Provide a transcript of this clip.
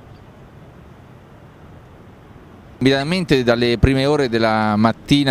immediatamente dalle prime ore della mattina